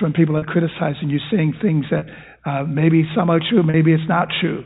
when people are criticizing you, saying things that uh, maybe some are true, maybe it's not true,